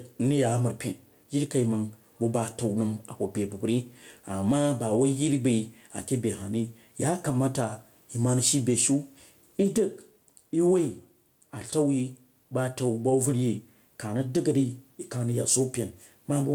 nrag ya mari pen kirikai manf bag ba atou nam abo be bəgbəgri, ama bawai nai iri bai yi ake behahri yakamata ima rəg shi beshiu i dang atou yi bag ataou su auderi yi kah rəg dəgri ikah bəg